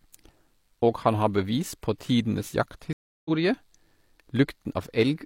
Og han har bevis på tidenes jakthistorie - lukten av